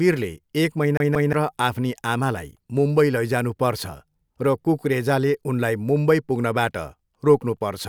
रणवीरले एक महिनाभित्र आफ्नो आमालाई मुम्बई लैजानुपर्छ र कुकरेजाले उनलाई मुम्बई पुग्नबाट रोक्नुपर्छ।